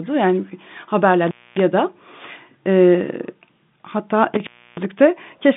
Yani haberlerde, medyada. E, hatta Sözlük'te keşke